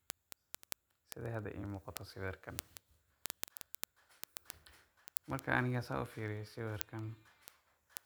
sida hada imuqata sawirkan, marka aniga sida ufiriyo sawirkan